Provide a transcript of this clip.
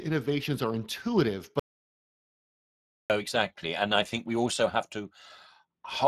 innovations are intuitive, but No, exactly. And I think we also have to ho-